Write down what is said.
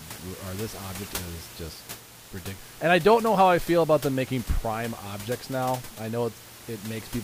or this object is just ridiculous. And I don't know how I feel about them making prime objects now. I know it's it makes people